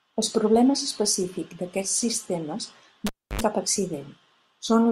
Els problemes específics d'aquests sistemes cap accident; són